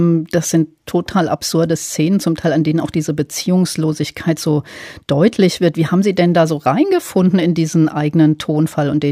Ähm, das sind total absurde Szenen, zum Teil an denen auch diese Beziehungslosigkeit so deutlich wird. Wie haben Sie denn da so reingefunden in diesen eigenen Tonfall und